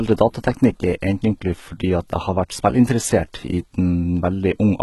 valgte datateknikk, er egentlig fordi at jeg har vært spillinteressert i dn veldig ung